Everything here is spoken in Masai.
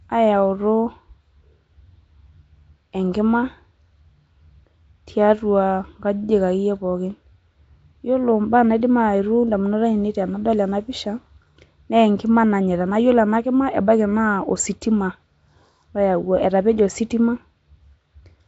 ayatu enkima tiatua inkajijik akeyie pookin , ore entoki nalotu idamunot aainei tenadol ena pisha naa yiolo ena pisha naa enkima nanyita , naa ore ena kima naa ebaiki naa ositima oyaua etapeje ositima ,